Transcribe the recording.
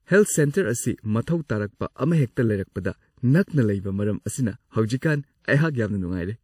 Health centre ꯑꯁꯤ ꯃꯊꯧ ꯇꯥꯔꯛꯄ ꯑꯃꯍꯦꯛꯇ ꯂꯩꯔꯛꯄꯗ ꯅꯛꯅ ꯂꯩꯕ ꯃꯔꯝ ꯑꯁꯤꯅ ꯍꯧꯖꯤꯛꯀꯥꯟ ꯑꯩꯍꯥꯛ ꯌꯥꯝꯅ ꯅꯨꯡꯉꯥꯏꯔꯦ ꯫